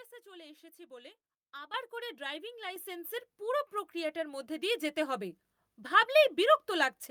ইউএসে্‌ চলে এসেছি বলে আবার করে ড্রাইভিং লাইসেন্সের পুরো প্রক্রিয়াটার মধ্যে দিয়ে যেতে হবে, ভাবলেই বিরক্ত লাগছে।